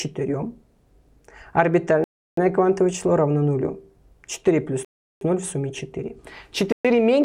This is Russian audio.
4. Орбитальное квантовое число равно 0. 4 плюс 0 в сумме 4. 4 меньше